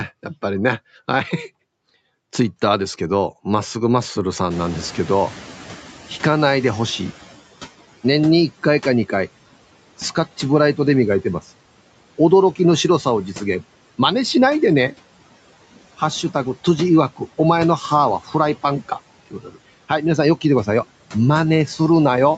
やっぱりね。はい。ツイッターですけど、まっすぐマッスルさんなんですけど、引かないでほしい。年に1回か2回、スカッチブライトで磨いてます。驚きの白さを実現。真似しないでね。ハッシュタグ、辻曰く、お前の歯はフライパンか。っていうことです。はい、皆さんよく聞いてくださいよ。真似するなよ。